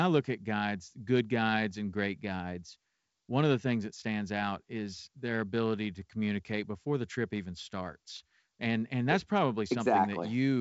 I look at guides, good guides and great guides, one of the things that stands out is their ability to communicate before the trip even starts, and and that's probably something exactly. that you